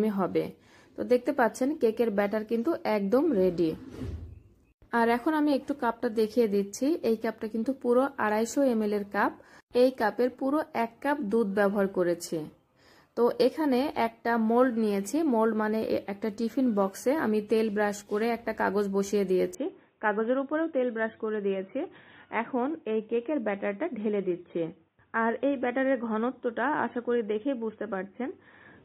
হবে তো দেখতে পাচ্ছেন কেকের ব্যাটার কিন্তু একদম রেডি আর এখন আমি একটু কাপটা দেখিয়ে দিচ্ছি এই কাপটা কিন্তু পুরো আড়াইশো এম এর কাপ এই কাপের পুরো এক কাপ দুধ ব্যবহার করেছি তো এখানে একটা মোল্ড নিয়েছি মোল্ড মানে একটা টিফিন বক্সে আমি তেল ব্রাশ করে একটা কাগজ বসিয়ে দিয়েছি কাগজের উপরেও তেল ব্রাশ করে দিয়েছি এখন এই কেকের ব্যাটারটা ঢেলে দিচ্ছি আর এই ব্যাটারের ঘনত্বটা আশা করি দেখেই বুঝতে পারছেন